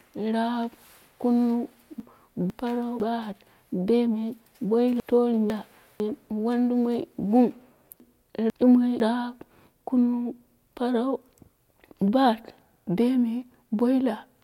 rap, kunung, parau, bat, bemei, baila torumen, wandumoi, gum. Dumoi, rap, kunung, parau, bat, bemei, baila.